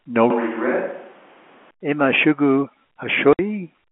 "No Regret," "Ima Sugu Hoshii,"